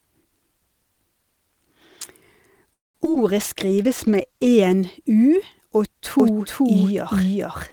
Ordet skrives med én "u" og to "y"-er.